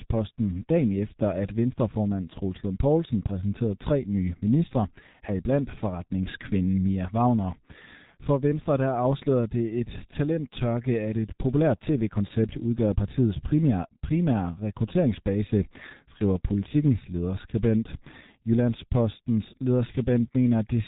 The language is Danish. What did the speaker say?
Jyllandsposten, dagen efter at Venstreformand Troels Lund Poulsen præsenterede tre nye ministre, heriblandt forretningskvinden Mia Wagner. For Venstre der afslører det et talenttørke, at et populært tv-koncept udgør partiets primære, primære rekrutteringsbase, skriver politikens lederskribent. Jyllandspostens lederskribent mener, at det